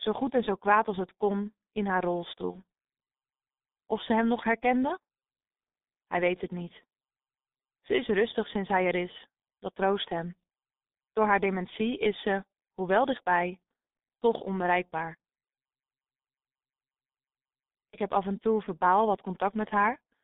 zo goed en zo kwaad als het kon, in haar rolstoel. Of ze hem nog herkende? Hij weet het niet. Ze is rustig sinds hij er is. Dat troost hem. Door haar dementie is ze, hoewel dichtbij, toch onbereikbaar. Ik heb af en toe verbaal wat contact met haar.